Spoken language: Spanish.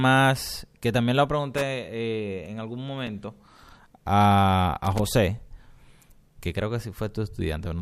más, que también lo pregunté eh, en algún momento a, a, José, que creo que si fue tu estudiante, no